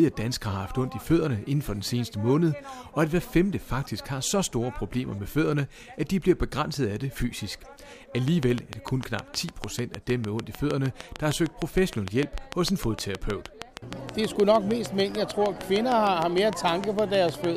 dansker har haft ondt i fødderne inden for den seneste måned, og at hver femte faktisk har så store problemer med fødderne, at de bliver begrænset af det fysisk. Alligevel er det kun knap 10 procent af dem med ondt i fødderne, der har søgt professionel hjælp hos en fodterapeut. Det er sgu nok mest mænd. Jeg tror, at kvinder har mere tanke for deres fødder.